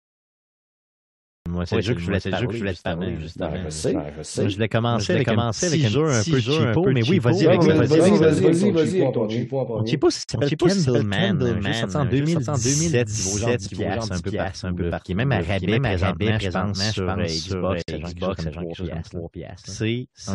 Oui, et ben le, jeu que je voulais te parler, justement. Ben, je sais je l'ai commencé avec un petit jeu un peu cheapo, mais oui, vas-y avec ah, Vas-y, vas-y avec ton cheapo en premier. Mon cheapo, ça s'appelle Candleman, un jeu sorti en 2017 qui vaut genre 10$ un peu partout, qui est même à rabais présentement, je pense, sur euh, Xbox, à genre quelque chose comme 3$. C'est